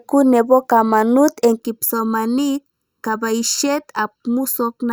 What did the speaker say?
eku nepo kamanut eng' kipsomanik kabaishet ab muswognatet